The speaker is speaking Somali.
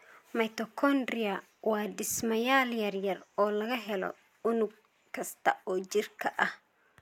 Mitochondria waa dhismayaal yaryar oo laga helo unug kasta oo jirka ah.